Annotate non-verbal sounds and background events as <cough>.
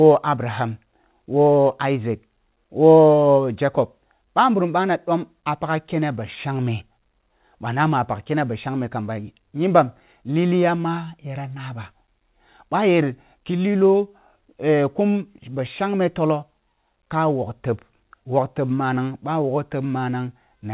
woh abaraham woh isaac woh jacob ɓa nburum ɓa na ɗom ah pagha kene ba shangme ɓa nama ah pag kene ɓa shengme ba yimbam lili yahma boh naa ba boh ah yer ki lilo <hesitation> kum ba shengme tolloh ka wog teb-wog teb manang ɓah wogha teb manang na